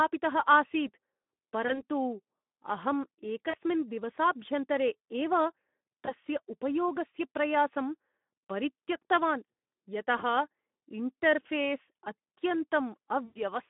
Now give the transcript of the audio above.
आसीत् परन्तु अहम् एकस्मिन् दिवसाभ्यन्तरे एव तस्य उपयोगस्य प्रयासं परित्यक्तवान् यतः इण्टर्ऴेस् अत्यन्तम् अव्यवस्थितम्